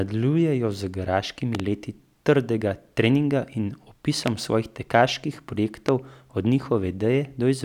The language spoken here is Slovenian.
Nadaljuje jo z garaškimi leti trdega treninga in opisom svojih tekaških projektov od njihove ideje do